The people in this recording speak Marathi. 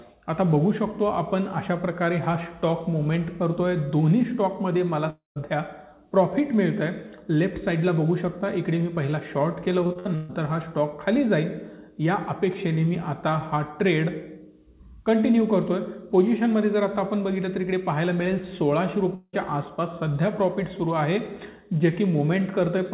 आता बघू शकतो आपण अशा प्रकारे हा स्टॉक मुवमेंट करतो आहे दोन्ही स्टॉकमध्ये मला सध्या प्रॉफिट मिळतं आहे लेफ्ट साईडला बघू शकता इकडे मी पहिला शॉर्ट केलं होतं नंतर हा स्टॉक खाली जाईल या अपेक्षेने मी आता हा ट्रेड कंटिन्यू करतो आहे पोझिशनमध्ये जर आता आपण बघितलं तर इकडे पाहायला मिळेल सोळाशे रुपयाच्या आसपास सध्या प्रॉफिट सुरू आहे जे की मुवमेंट करतं आहे